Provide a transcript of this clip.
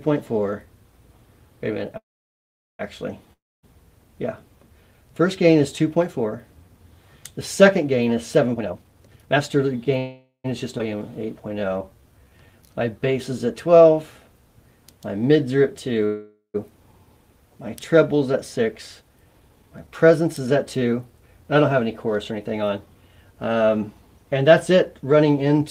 2.4. Wait a minute, actually. Yeah. First gain is 2.4. The second gain is 7.0. Master gain is just a volume 8.0. My bass is at 12. My mids are at 2. My treble's at 6. My presence is at 2. I don't have any chorus or anything on. Um, and that's it, running into